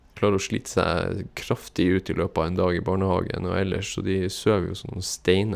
Klarer å slite seg kraftig ut i løpet av en dag i barnehagen og ellers, så de sover jo som noen steiner.